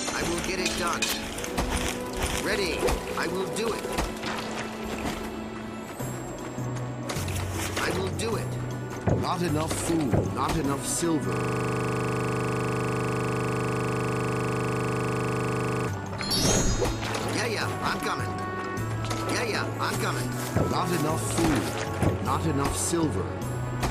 I will get it done. Ready. I will do it. I will do it. Not enough food, not enough silver. Yeah, yeah, I'm coming. Yeah, yeah, I'm coming. Not enough food, not enough silver.